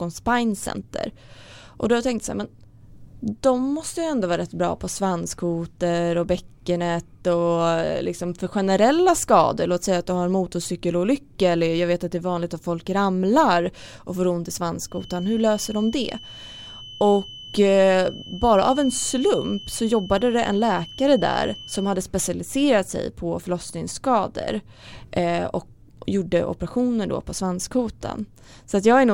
Spine Center. Och då tänkte jag, men de måste ju ändå vara rätt bra på svanskoter och bäckenet och eh, liksom för generella skador. Låt säga att du har en motorcykelolycka eller jag vet att det är vanligt att folk ramlar och får ont i svanskotan. Hur löser de det? Och eh, bara av en slump så jobbade det en läkare där som hade specialiserat sig på förlossningsskador eh, och gjorde operationer då på svanskotan. Så att jag är nog